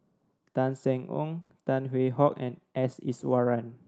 Tan Seng Yong Tan Hwee Hock and S Iswaran